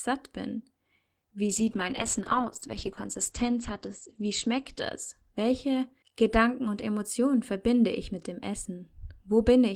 satt bin? Wie sieht mein Essen aus? Welche Konsistenz hat es? Wie schmeckt es? Welche Gedanken und Emotionen verbinde ich mit dem Essen? Wo bin ich